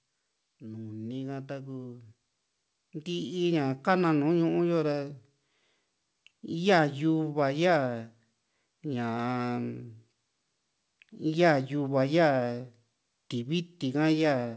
nuni ha, taku ntii ña kana nùù ñuu yo´ra yaa yuva ya ñaa ya yuva ya ya tiviti ka ya